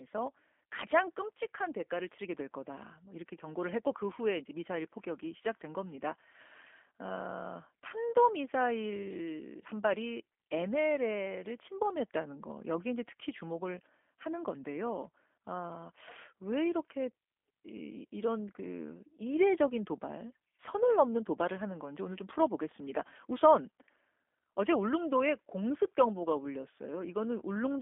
가장 끔찍한 대가를 치르게 될 거다. 뭐 이렇게 경고를 했고 그 후에 이제 미사일 폭격이 시작된 겁니다. 어, 탄도 미사일 한 발이 NLL을 침범했다는 거 여기에 이제 특히 주목을 하는 건데요. 아, 왜 이렇게 이, 런그 이례적인 도발, 선을 넘는 도발을 하는 건지 오늘 좀 풀어보겠습니다. 우선 어제 울릉도에 공습 경보가 울렸어요. 이거는 울릉도